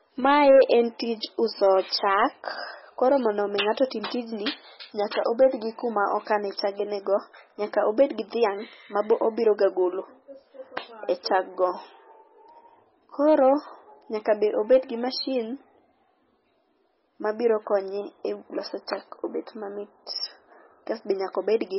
Mae en tij uso chak, koro mondo mi ng'ato otim tijni, nyaka obed gi kuma okane chagenego. Nyaka obed gi dhiang' ma obiroga golo e chag go. Koro nyaka be obed gim masin mabiro konye loso chak obed mamit. Kasto be nyaka obed gi